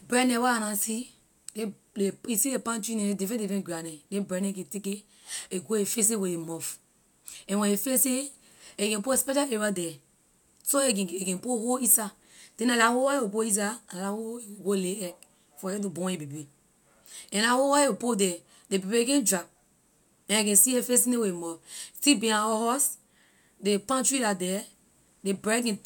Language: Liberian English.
bird neh where I na see le- ley you see ley palm tree neh ley different different grass neh ley bird neh can take a a go a fix it with a mouth and when a fix it a can put special area the so a can ge- a can put whole inside then la la hole where a will put inside la la hole a can go lay egg for a to born a baby and hole where a pit the ley baby can’t drap and I see a fixing it with a month see behind our house ley palm tree la the ley bird can